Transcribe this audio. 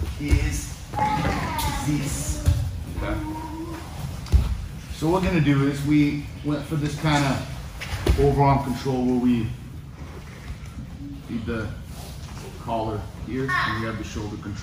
is these so what we're gonna do is we went for this kind of overarm control where we need the collar here and we have the shoulder control.